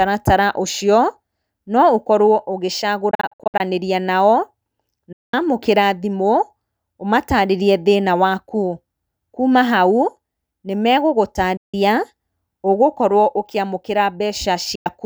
mũtaratara ũcio, noũkorwo ũgĩcagũra kwaranĩria nao, mamũkĩra thimũ, ũmatarĩrie thĩna waku. Kuuma hau, nĩmegũgũtarĩria ũgũkorwo ũkĩamũkĩra mbeca ciaku